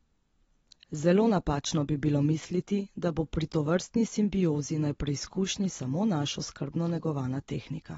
Zelo napačno bi bilo misliti, da bo pri tovrstni simbiozi na preizkušnji samo naša skrbno negovana tehnika.